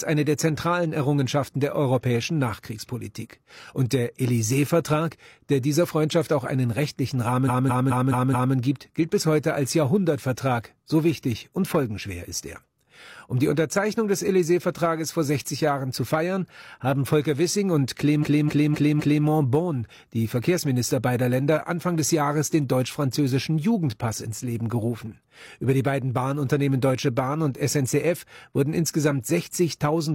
eine der zentralen Errungenschaften der europäischen Nachkriegspolitik. Und der Élysée-Vertrag, der dieser Freundschaft auch einen rechtlichen Rahmen gibt, gilt bis heute als Jahrhundertvertrag. So wichtig und folgenschwer ist er. Um die Unterzeichnung des Élysée-Vertrages vor 60 Jahren zu feiern, haben Volker Wissing und Clément Beaune, die Verkehrsminister beider Länder, Anfang des Jahres den deutsch-französischen Jugendpass ins Leben gerufen. Über die beiden Bahnunternehmen Deutsche Bahn und SNCF wurden insgesamt 60.000